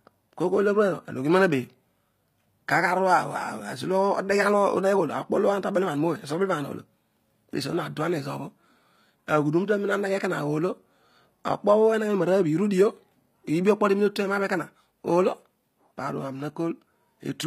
ologhronuna. nabebh. kaar kaar. okpolo anatebelenan ooy kooy ologhenuna habio okpolo etua tabele nan ooy ezo obelenar olo. aghudum taroia heghe ekona olo. okpo eroa obho rudio. iibi okpolo terome tutenabha ekona irudio marobho aninakool